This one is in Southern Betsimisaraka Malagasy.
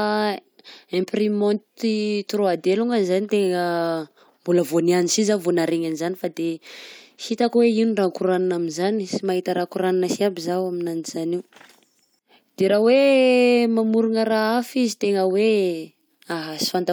imprimanty 3D longany zany tegna mbola vao niany si za vao naharegny an'zany fa de sy hitako hoe ino raha koranina am'zany, sy mahita raha koranina si aby zaho aminanjy zany io. De raha hoe mamorogna raha hafa izy tegna hoe aha! sy fantako